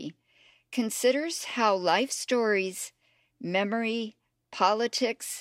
considers how life stories, memory, politics,